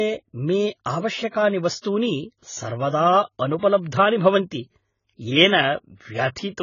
मे आवश्यकानि वस्तूनि सर्वदा अनुपलब्धानि भवन्ति, येन व्यथितोऽहम्।